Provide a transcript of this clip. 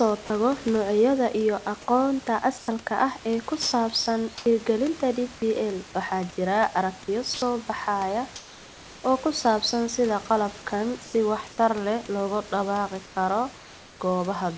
soo tago noocyada iyo aqoonta asalka ah ee ku saabsan hirgelinta DPL, waxaa jira aragtiyo soo baxaya oo ku saabsan sida qalabkan si waxtar leh loogu dabaqi karo goobaha